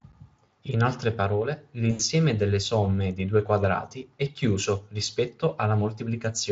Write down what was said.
In altre parole, l'insieme delle somme di due quadrati è chiuso rispetto alla moltiplicazione.